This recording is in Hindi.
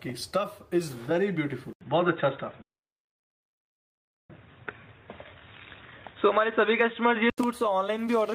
की स्टफ इज वेरी ब्यूटीफुल बहुत अच्छा स्टफ है सो हमारे सभी कस्टमर ये सूट ऑनलाइन भी ऑर्डर